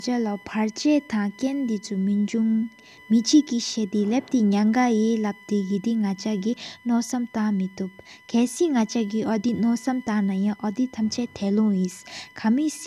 ཐང་ཀེན་དི་ཆུ་མེན་ཟུང་། མེ་ཆི་དེ་བལྟ་དེ་གནང་ག་ཧེ་བལྟ་དེ། དེ་སྔགས་ཆ་གི་ནོསམ་ཐང་མེ་བསྟུབ། ཁ་སི་སྔགས་ཆ་གི་དོས་མཐང་ནའ་ཡང་། ཨ་དེ་ཐམ་ཆ་ཐལུ་འི་ཁ་མི་སུ་ན་དེ།